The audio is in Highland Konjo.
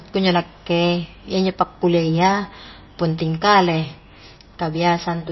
injo nakke, iya injo pakuliah ya penting kale, ka biasa intu